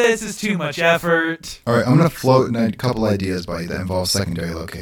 this is too much effort. All right, I'm gonna float a couple ideas by you that involve secondary